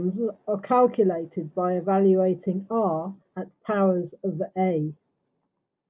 are calculated by evaluating "r" at powers of "α".